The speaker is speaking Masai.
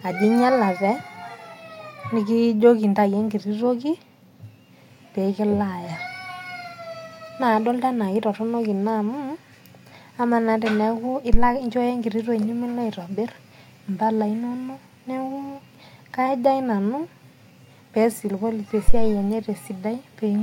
ajobinyalate nikijoki ntau emkiti toki pekilaaya na kadol anaa ketoronok ena amu amaa na enaa inchooyo enkiti toki nimilo aitobir mpala inonok neaku kajo nanu peas oltungani esiaia enye tesidai peingua